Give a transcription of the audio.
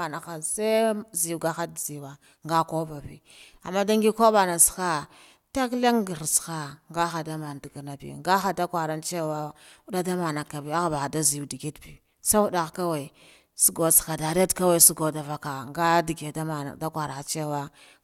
manaha sai zega hadzegu nga kubba be, amman nda ngig kubbanan tsahe takilan ghar tsaka ngaba daman dagganabiya ngaha nda kuran ciwa wuddu mananka be ah da ba nzidda be tsa wuddah kawai, sagga tsaka doreted kawai sugganda kaha ngadite damana da karaha ciwa